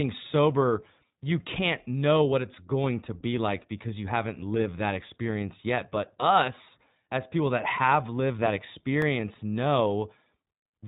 sober you can't know what it's going to be like because you haven't lived that experience yet but us as people that have lived that experience know